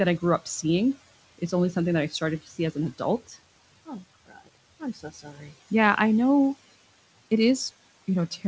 that I grew up seeing. It's only something that I started to see as an adult. Oh, crud. I'm so sorry. Yeah, I know it is, you know,